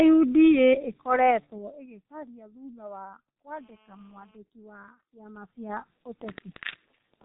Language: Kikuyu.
UDA ĩkoretwo ĩgĩcaria thutha wa kwandĩkĩra mwandĩki wa ciama cia ũteti ,